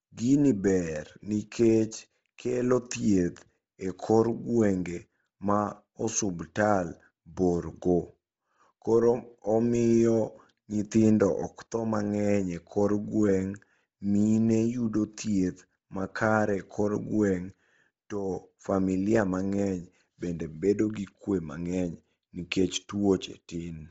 Gini ber nikech kelo thieth e kor gwenge ma osuptal bor go. Koro omiyo nyithindo ok tho mang'eny e kor gweng'. Mine yudo thieth makare e kor gweng'. To familia mang'eny bende bedo gi kwe mang'eny nikech tuoche tin.